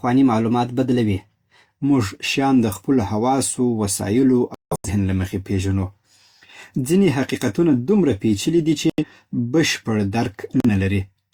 پخوانۍ معلومات بدلوي. موږ شیان د خپلو حواسو، وسایلو ذهن له مخې پېژنو. ځینې حقیقتونه دومره پېچلي دي چې بشپړ درک نه لري.